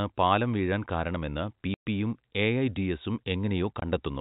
പാലം വീഴാൻ കാരണമെന്ന് പിപിയും എഐഡിഎസും എങ്ങനെയോ കണ്ടെത്തുന്നു.